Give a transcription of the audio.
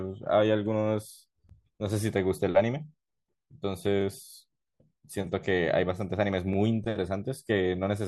hay algunos, no sé si te gusta el anime, entonces siento que hay bastantes animes muy interesantes que no